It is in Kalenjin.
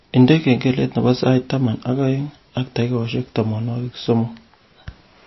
Indene kengelet nebo sait taman ak aeng ak takikaishek tamanwogik somok